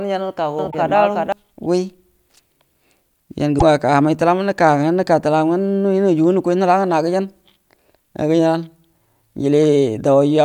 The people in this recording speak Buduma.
guəro nal ngwə nəjan h amay təlam gwə nəka telam ngə nawi najue ngwə na gəjau, njicie dauyay yu ate